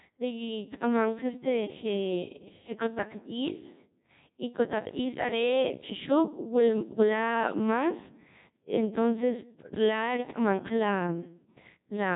rik'amam ka jee' je' kotaq is y kotaq is are' chixuup wula mas entonces laa' rik'amam ka laa la